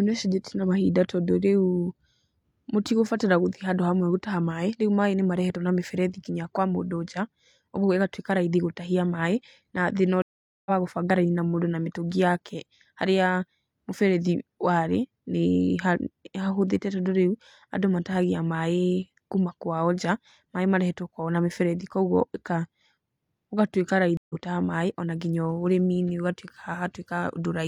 nĩ ũcenjetie na mahinda tondũ rĩu mũtigũbatara gũthiĩ handũ hamwe gũtaha maĩ, rĩu maĩ nĩ marehetwo na mĩberethi nginya kwa mũndũ njaa, ũguo ĩgatuĩka raithi gũtahia maaĩ na thĩna wa gũbanga raini na mũndũ na mĩtũngi yake harĩa mũberethi warĩ, nĩ hahũthĩte tondũ rĩu andũ matahagia maĩ kuma kwao njaa, maĩ marehetwo kwao na mĩberethi kuũguo gũgatuĩka raithi gũtaha maĩ ona nginya ũrĩmi-inĩ ũgatuika hagatuĩka ũndũ